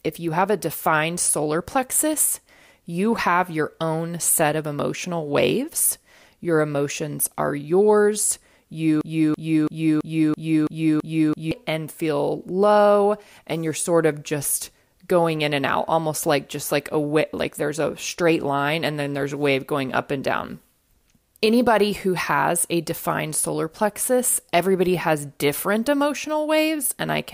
if you have a defined solar plexus, you have your own set of emotional waves. Your emotions are yours. You and feel low and you're sort of just going in and out almost like just like a wit like there's a straight line and then there's a wave going up and down anybody who has a defined solar plexus, everybody has different emotional waves, and I